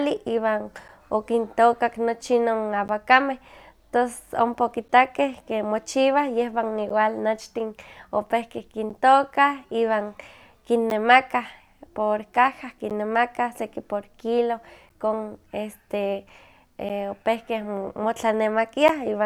iwan okintookak nochi inon awakameh, tos ompa okitakeh ke mochiwah, yehwan igual nochtin opehkeh kintokah, iwan kinemakah por caja, kinnemakah seki por kilo ihkon este e- opehken motlanemakiah iwan